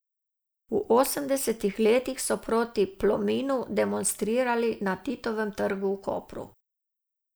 V osemdesetih letih so proti Plominu demonstrirali na Titovem trgu v Kopru.